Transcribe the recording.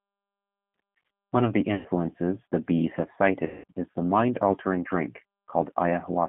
One of the influences the Bees have cited is the mind-altering drink called ayahuasca.